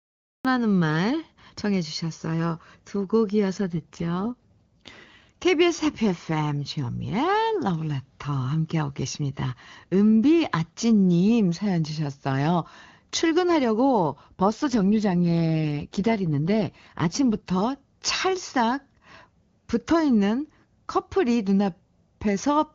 전하는 말 청해주셨어요. 두 곡 이어서 듣죠. KBS 해피 FM 주현미의 러브레터 함께하고 계십니다. 은비 아찌님 사연 주셨어요. 출근하려고 버스 정류장에 기다리는데 아침부터 찰싹 붙어 있는 커플이 눈앞에서